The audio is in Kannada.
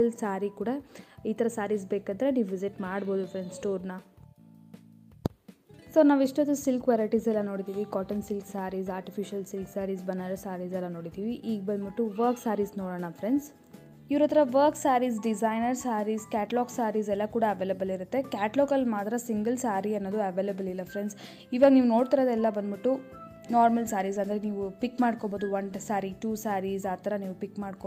ಸ್ಯಾರಿ ಕೂಡ ಈ ಥರ ಸ್ಯಾರೀಸ್ ಬೇಕಾದರೆ ನೀವು ವಿಸಿಟ್ ಮಾಡ್ಬೋದು ಫ್ರೆಂಡ್ಸ್ ಸ್ಟೋರ್ನ ಸೊ ನಾವು ಇಷ್ಟೊತ್ತು ಸಿಲ್ಕ್ ವೆರೈಟೀಸ್ ಎಲ್ಲ ನೋಡಿದ್ದೀವಿ cotton silk saris artificial silk saris Banaras saris ಎಲ್ಲ ನೋಡಿದ್ದೀವಿ ಈಗ ಬಂದ್ಬಿಟ್ಟು ವರ್ಕ್ ಸ್ಯಾರೀಸ್ ನೋಡೋಣ ಫ್ರೆಂಡ್ಸ್ ಇವ್ರ ಹತ್ರ work saris designer saris catalogue saris ಎಲ್ಲ ಕೂಡ ಅವೈಲೇಬಲ್ ಇರುತ್ತೆ ಕ್ಯಾಟ್ಲಾಗಲ್ಲಿ ಮಾತ್ರ ಸಿಂಗಲ್ ಸ್ಯಾರಿ ಅನ್ನೋದು ಅವೈಲೇಬಲ್ ಇಲ್ಲ ಫ್ರೆಂಡ್ಸ್ ಇವಾಗ ನೀವು ನೋಡ್ತಿರೋದೆಲ್ಲ ಬಂದ್ಬಿಟ್ಟು ನಾರ್ಮಲ್ ಸ್ಯಾರೀಸ್ ಅಂದರೆ ನೀವು ಪಿಕ್ ಮಾಡ್ಕೋಬೋದು ಒನ್ ಸ್ಯಾರಿ ಟೂ ಸ್ಯಾರೀಸ್ ಆ ಥರ ನೀವು ಪಿಕ್ ಮಾಡ್ಕೋಬೋದು